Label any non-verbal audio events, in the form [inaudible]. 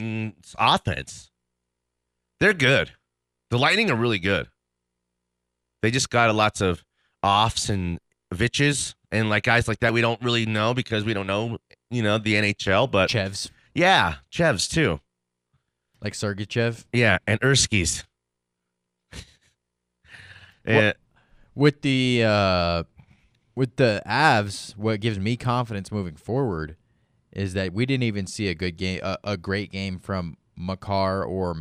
Lightning's offense. They're good. The Lightning are really good. They just got lots of offs and vitches and like guys like that. We don't really know because we don't know, you know, the NHL. But Chevs, yeah, Chevs too, like Sergachev, yeah, and Erskis. yeah. [laughs] With the uh, with the Avs, what gives me confidence moving forward is that we didn't even see a good game, a, a great game from Makar or MacKinnon.